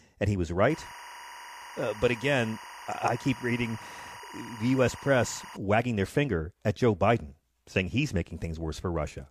and he was right. Uh, but again, I keep reading uh, the U.S. press wagging their finger at Joe Biden, saying he's making things worse for Russia